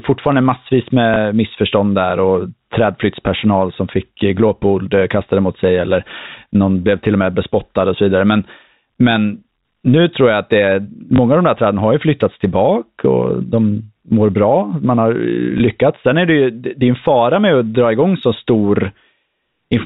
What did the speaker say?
fortfarande massvis med missförstånd där och trädflyttspersonal som fick eh, glåpord eh, kastade mot sig eller någon blev till och med bespottad och så vidare. Men, men nu tror jag att det många av de där träden har ju flyttats tillbaka och de mår bra. Man har eh, lyckats. Sen är det ju det är en fara med att dra igång så stor